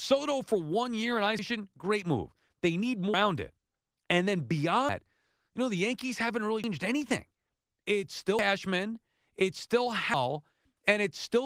Soto for one year in isolation, great move. They need more around it. And then beyond that, you know, the Yankees haven't really changed anything. It's still Cashman, it's still Hal, and it's still